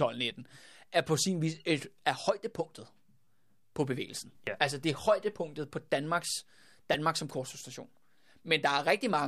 1219 er på sin vis et, er højdepunktet på bevægelsen. Ja. Altså det er højdepunktet på Danmarks, Danmark som korsstation. Men der er rigtig